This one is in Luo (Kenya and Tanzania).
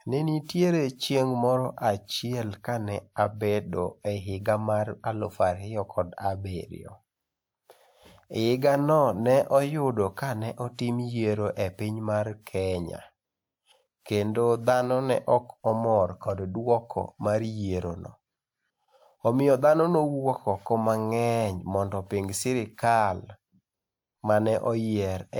Ne nitiere chieng' moro achiel kane abedo ehiga mar alufu ariyo kod abiriyo. E higano ne oyudo ka ne otim yiero e piny mar Kenya, kendo dhano ne ok omor kod duoko mar yiero no. Omiyo dhano nowuok oko mang'eny mondo oping sirkal mane oyier e